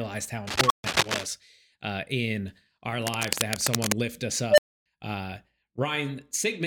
realized how important that was uh, in our lives to have someone lift us up. Uh, Ryan Sigmund